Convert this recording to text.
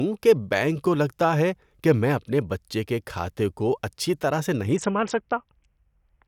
ہوں کہ بینک کو لگتا کہ میں اپنے بچے کے کھاتے کو اچھی طرح سے نہیں سنبھال سکتا۔